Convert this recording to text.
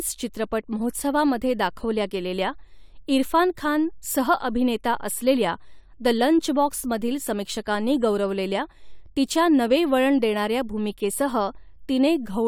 चित्रपट महोत्सवामध्ये दाखवल्या गेलेल्या, इरफान खान सह अभिनेता असलेल्या द लंचबॉक्समधील, समीक्षकांनी गौरवलेल्या, तिच्या नवे वळण देणाऱ्या भूमिकेसह तिने